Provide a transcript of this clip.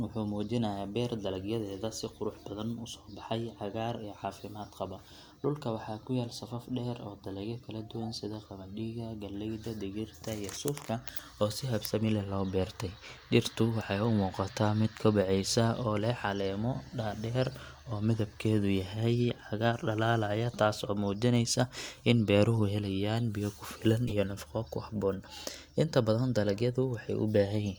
wuxuu muujinayaa beer dalagyadeeda si qurux badan u soo baxay, cagaar iyo caafimaad qaba. Dhulka waxaa ku yaal safaf dheer oo dalagyo kala duwan sida qamadiga, galleyda, digirta iyo suufka oo si habsami leh loo beertay. Dhirtu waxay u muuqataa mid kobcaysa oo leh caleemo dhaadheer oo midabkoodu yahay cagaar dhalaalaya taas oo muujinaysa in beeruhu helayaan biyo ku filan iyo nafaqo ku habboon. Inta badan dalagyadu waxay u baahan